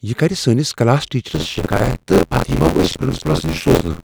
یہِ کر science class ٹیچرس شکایت تہٕ پتہٕ یمو أسۍ پرنسپلس نِش سوزنہٕ۔